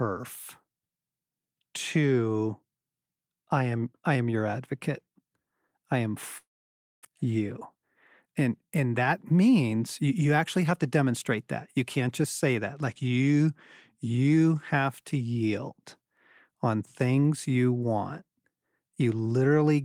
turf to I am I am your advocate. I am for you. And and that means you, you actually have to demonstrate that. You can't just say that. Like you you have to yield on things you want you literally